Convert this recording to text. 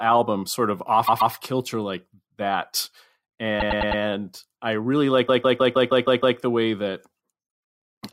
album sort of off kilter like that and i really like the way that